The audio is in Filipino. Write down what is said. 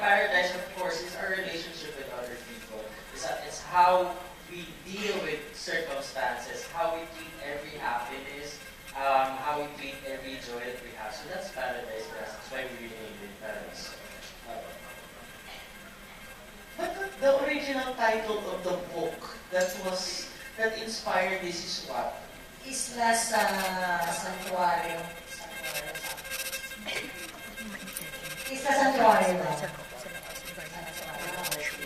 paradise, of course, is our relationship with other people. It's, it's how we deal with circumstances, how we treat every happiness, um, how we treat every joy that we have. So that's paradise for us. That's why we renamed it paradise. But the, the original title of the book that was that inspired this is what? isla sa santuario. Isla santuario ba?